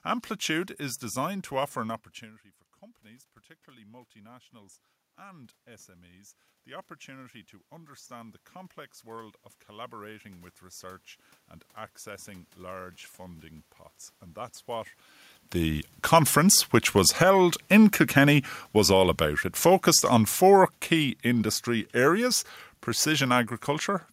Amplitude is designed to offer an opportunity for companies, particularly multinationals and SMEs the opportunity to understand the complex world of collaborating with research and accessing large funding pots. And that's what the conference, which was held in Kilkenny, was all about. It focused on four key industry areas precision agriculture,